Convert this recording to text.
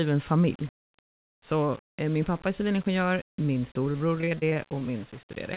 familj. Så eh, min pappa är civilingenjör, min storebror är det och min syster är det.